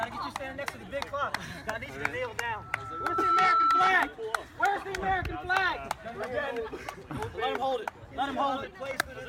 Gotta get you standing next to the big clock. Got these to kneel down. Where's the American flag? Where's the American flag? Let him hold it. Let him hold it. Place it in